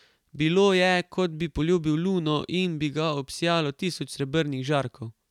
Bilo je, kot bi poljubil luno in bi ga obsijalo tisoč srebrnih žarkov.